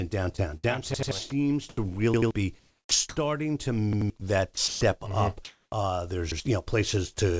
in downtown. Downtown Absolutely. seems to really be starting to make that step mm-hmm. up. Uh, there's you know places to